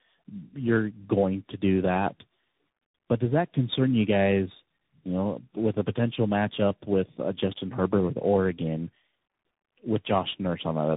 you're going to do that. But does that concern you guys? You know, with a potential matchup with uh, Justin Herbert with Oregon, with Josh Nurse on that